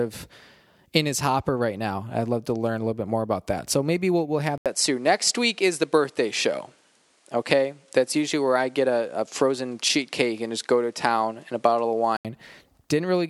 of in his hopper right now. I'd love to learn a little bit more about that. So maybe we'll, we'll have that soon. Next week is the birthday show. Okay, that's usually where I get a, a frozen sheet cake and just go to town and a bottle of wine. Didn't really